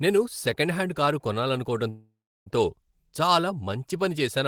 నేను second hand car కొనాలనుకొవటంతో చాలా మంచి పని